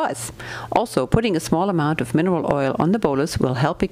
was. Also, putting a small amount of mineral oil on the bolus will help it go